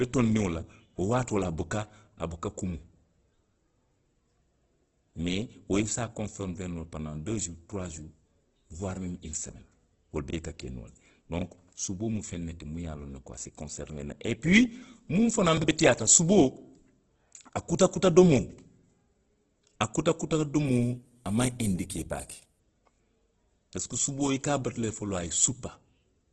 tondiŋo la, wo waatoo la a buka, a buka kumu. Mee, wo i se a konsomee noo pandaŋ doo suuri, turuwaa suuri, uwaari memu ini someeni. Wolu bee ka ke noo le. Donku, suboo mu feŋ ne ti muŋ ye a loŋ ne ko a se konseriwee noo, epuwii. muŋ fanaŋ beteyaata, suboo, a kuta kuta domoo, a kuta kuta domoo, a maŋ endikee baa ke. Parisiko suboo i ka a batu lefoloo aye suppa